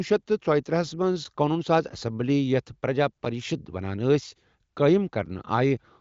شیتھ ژیٕتر ہس منز قونوٗن ساز ایسمبلی ، یتھ پر٘جا پرِشد ونان ٲس ، قٲیم كرنہٕ آیہ،